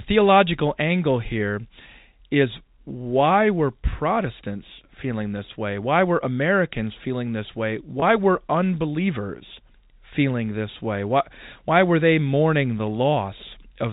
theological angle here is why were Protestants feeling this way? Why were Americans feeling this way? Why were unbelievers feeling this way? Why, why were they mourning the loss of